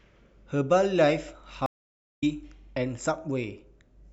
Herbalife Habibie and Subway